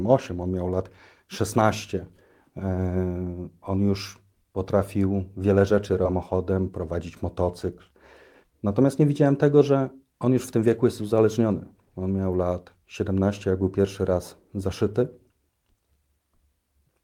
8, on miał lat 16. E, on już potrafił wiele rzeczy samochodem, prowadzić motocykl. Natomiast nie widziałem tego, że on już w tym wieku jest uzależniony. On miał lat 17, jak był pierwszy raz zaszyty.